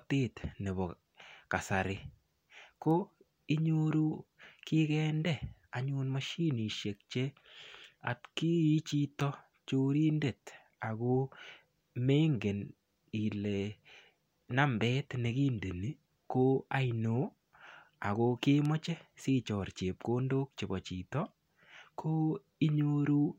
nebo kasari ko inyoru kikinde anyun moshinisiek che atkichito chorindet mengen ile nambet nekindei ko ainon ako kemoche sichor chepkondok chebo chito ko inyoru